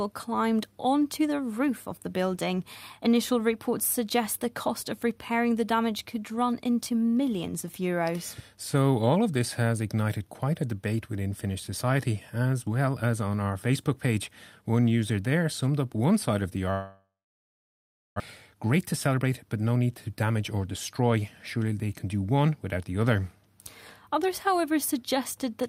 climbed onto the roof of the building. Initial reports suggest the cost of repairing the damage could run into millions of euros. So, all of this has ignited quite a debate within Finnish society, as well as on our Facebook page. One user there summed up one side of the Great to celebrate, but no need to damage or destroy. Surely they can do one without the other. Others, however, suggested that